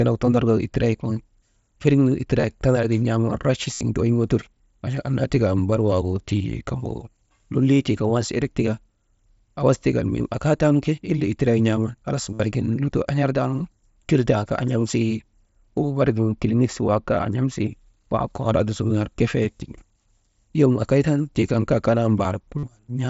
tenegu tondorka ka, itirayek waŋ feriŋ ner itiraayek tanaka n̰aamaan racha siŋen ti ayiŋo teri. Acham annati bar waagu tii kaŋ gu lolii tiikan wirek tika, awas tika mii akaataanu, ke ile itirayek n̰aaman, halas barigin lutoo, an̰artaanu, kir da kaa an̰am sii, huu barda kilineksik wak kaa an̰an sii, bahak gu kaa aasuŋun subu ner kefeyet tiŋ yon tomduucha, tii kan kaa. Yom akay taanu amkan kaa karaa mbarr